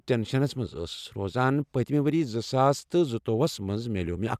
ٹؠنشَنَس منز ٲسٕس روزان پٔتمہِ ؤری زٕ ساس تٕہ زُ توٚ وُہَس منز مِلیو مےٚ